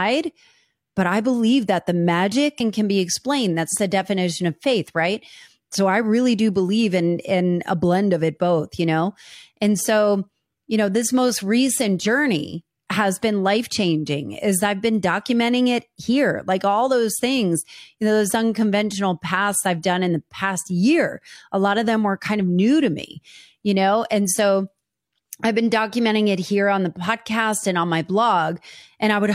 But I believe that the magic can be explained. That's the definition of faith, right? So I really do believe in in a blend of it both, you know. And so you know, this most recent journey has been life changing is I've been documenting it here. Like all those things, you know, those unconventional paths I've done in the past year, a lot of them were kind of new to me, you know? And so I've been documenting it here on the podcast and on my blog. And I would